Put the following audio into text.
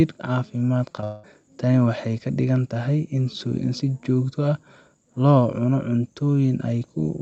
jidh caafimaad qaba. Tani waxay ka dhigan tahay in si joogto ah loo cuno cuntooyin ay ka